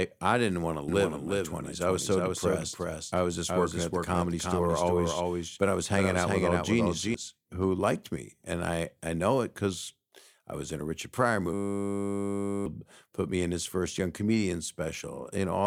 I didn't want to live in my 20s. I was so depressed. I was just working at the comedy store, always but I was hanging out with all geniuses who liked me. And I, I know it because I was in a Richard Pryor movie. put me in his first Young Comedian special. And all